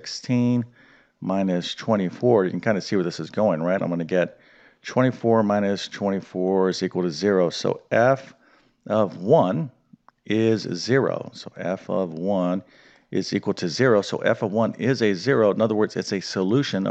16 minus 24. You can kind of see where this is going, right? I'm going to get 24 minus 24 is equal to 0. So f of 1 is 0. So f of 1 is equal to zero. So f of one is a zero. In other words, it's a solution, a